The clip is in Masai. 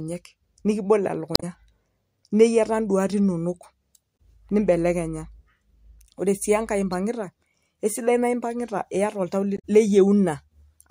ngonyek. Nikibolo elukunya. Neyiata iduat inonok. Nibelekenya. Ore sii enkae impang'ita, kesidai na impang'ita iyata oltau leyieuna,